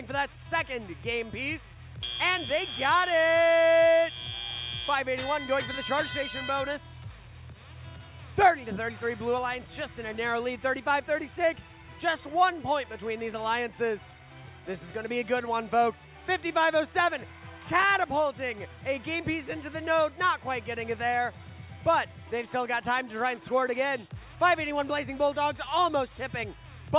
for that second game piece. And they got it! 581 going for the charge station bonus. 30 to 33 Blue Alliance just in a narrow lead, 35 36. Just one point between these alliances. This is going to be a good one, folks. 5507 catapulting a game piece into the node, not quite getting it there, but they've still got time to try and score it again. 581 Blazing Bulldogs almost tipping,